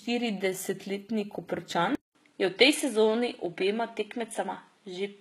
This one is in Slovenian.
Enainštiridesetletni Koprčan je v tej sezoni obema tekmecema že